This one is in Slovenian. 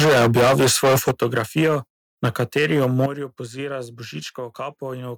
je objavil svojo fotografijo, na kateri v morju pozira z Božičkovo kapo in v